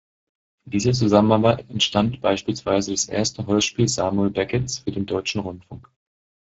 In dieser Zusammenarbeit entstand beispielsweise das erste Hörspiel Samuel Becketts für den deutschen Rundfunk.